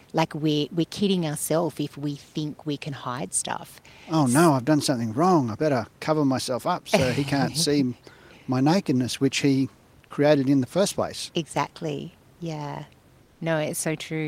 Like we're we're kidding ourselves if we think we can hide stuff. Oh no, I've done something wrong. I better cover myself up so he can't see my nakedness, which he created in the first place. Exactly. Yeah. No, it's so true.